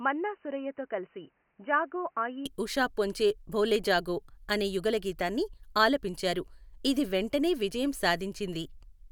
మన్నా సురయ్యతో కలిసి జాగో ఆయీ ఉషా పొంచి బోలే జాగో అనే యుగళగీతాన్ని ఆలపించారు, ఇది వెంటనే విజయం సాధించింది.